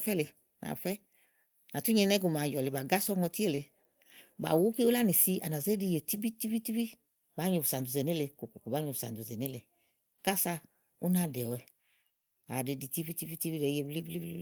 ɔfɛ́ lèe kɔfɛ́ bà si à nà zé ɖi yè tíbítíbí bàáa nyo bùsànduzè nélèe kòkò kòkò bàáa nyo bùsànduzè nélèe kása ú nàa ɖè ɔwɛ ka aɖe ɖi tíbítíbí ɔwɔ ɖèé ye blíblí,